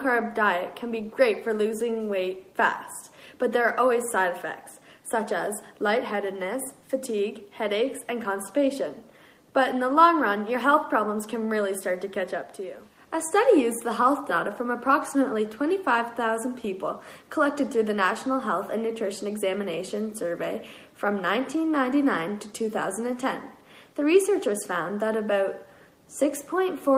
carb diet can be great for losing weight fast but there are always side effects, such as lightheadedness, fatigue, headaches, and constipation. But in the long run, your health problems can really start to catch up to you. A study used the health data from approximately 25,000 people collected through the National Health and Nutrition Examination Survey from 1999 to 2010. The researchers found that about 6.4